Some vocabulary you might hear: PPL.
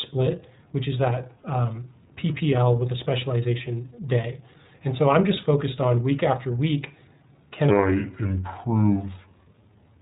split, which is that um, PPL with a specialization day. And so I'm just focused on week after week can I improve